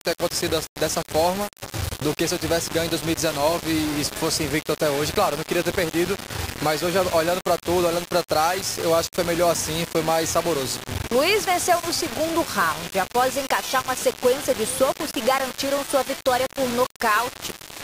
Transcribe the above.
ter acontecido dessa forma do que se eu tivesse ganho em 2019 e fosse invicto até hoje. Claro, eu não queria ter perdido, mas hoje, olhando para tudo, olhando para trás, eu acho que foi melhor assim, foi mais saboroso. Luiz venceu no segundo round, após encaixar uma sequência de socos que garantiram sua vitória por nocaute.